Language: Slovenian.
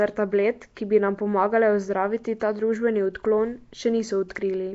tablet, ki bi nam pomagale ozdraviti ta družbeni odklon, še niso odkrili.